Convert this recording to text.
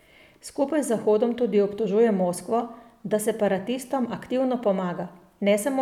Skupaj z Zahodom tudi obtožuje Moskvo, da separatistom aktivno pomaga, ne samo